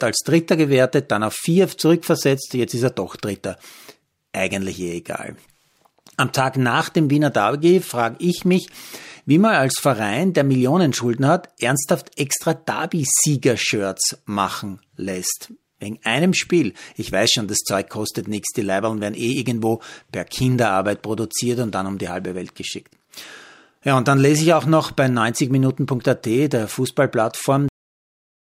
als Dritter gewertet, dann auf vier zurückversetzt, jetzt ist er doch Dritter eigentlich eh egal. Am Tag nach dem Wiener Derby frage ich mich, wie man als Verein, der Millionen Schulden hat, ernsthaft extra Derby-Sieger-Shirts machen lässt. Wegen einem Spiel. Ich weiß schon, das Zeug kostet nichts, die Leiberln werden eh irgendwo per Kinderarbeit produziert und dann um die halbe Welt geschickt. Ja, und dann lese ich auch noch bei 90minuten.at, der Fußballplattform, Rapid-Fans